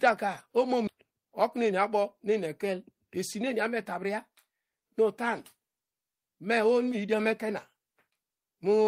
omomuru oknu eni abo eni ekel esinu eni abometavriya utan me oho mi yidiane ekena nu